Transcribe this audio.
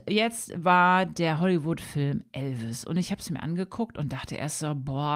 jetzt war der Hollywood-Film Elvis. Und ich habe es mir angeguckt und dachte erst so, boah,